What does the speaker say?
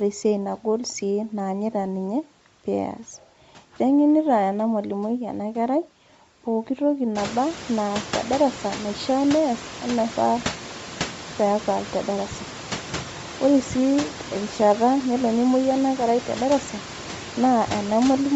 esiai nagol si naanyita ninye peas. Iteng'enita ena malimui enakerai, pooki toki naba, naas tedarasi naishaa nees onaifaa pepal tedarasa. Ore si erishata nelo nemoyu enakerai tedarasa, naa ena malimui